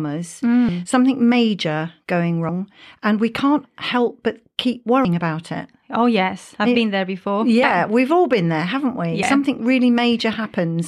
commas, mm. something major going wrong, and we can't help but keep worrying about it. Oh, yes. I've it, been there before. Yeah, yeah, We've all been there, haven't we? Yeah. Something really major happens,